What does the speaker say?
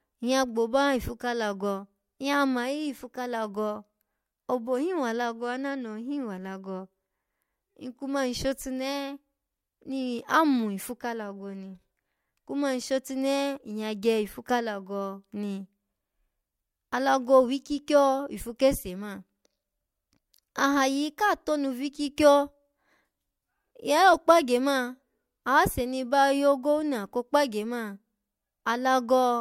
nyya gboba ifu ka alago nyya mayi ifu ka alago obo hin wa alago, ananoho hin wa alago nkuma nshotunehe ni amun ifu ka alago ni kuma nshotunehe nyya gye ifu ka alago nii alago wikyikyo ifu kese man aha yiyika tonu vikyikyo, lalo okpagye man, awase ni ba yogowuna kokpagye man alago.